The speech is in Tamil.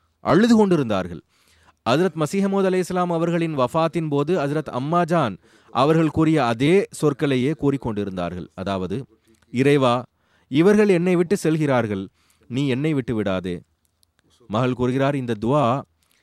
அழுது கொண்டிருந்தார்கள் அஜரத் மசிஹமூத் அலி இஸ்லாம் அவர்களின் வஃத்தின் போது அஜரத் அம்மாஜான் அவர்கள் கூறிய அதே சொற்களையே கூறிக்கொண்டிருந்தார்கள் அதாவது இறைவா இவர்கள் என்னை விட்டு செல்கிறார்கள் நீ என்னை விட்டு விடாதே மகள் கூறுகிறார் இந்த துவா